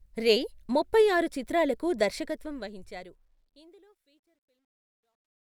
రే ముప్పై ఆరు చిత్రాలకు దర్శకత్వం వహించారు, ఇందులో ఫీచర్ ఫిల్మ్స్, డాక్యుమెంటరీలు